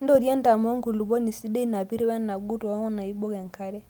intorie intamoo enkulupuoni sidai, napir, wenagut ooo wenaibok enkare